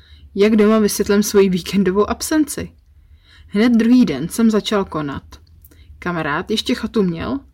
Jak doma vysvětlím svoji víkendovou absenci? Hned druhý den jsem začal konat. Kamarád ještě chatu měl